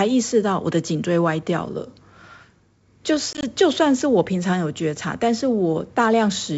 意识到我的颈椎歪掉了。就是，就算是我平常有觉察，但是我大量使